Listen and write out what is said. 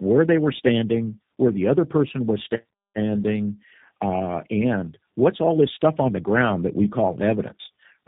where they were standing, where the other person was standing, uh, and what's all this stuff on the ground that we call evidence,